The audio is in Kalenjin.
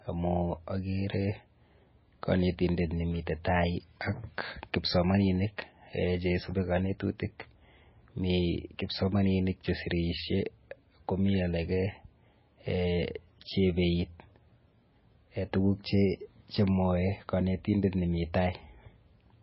amu agere konetindet nemite tai ak kipsomaninik ee cheisupi kanetutik. Mi kipsomaninik chesirisie komi alage ee che epeit tuguk che mwae konetindet nemi tai.